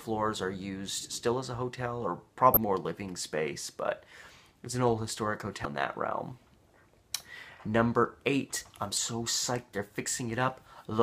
floors are used still as a hotel or probably more living space, but it's an old historic hotel in that realm. Number eight, I'm so psyched they're fixing it up. The